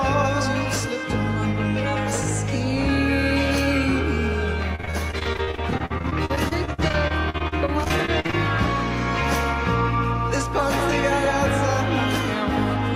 claws you slipped under my skin. But they did, come on. This part got outside my hand, I